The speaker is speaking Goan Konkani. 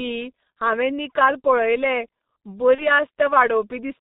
हांवें निकाल पळयले, बरी आस्त वाडोवपी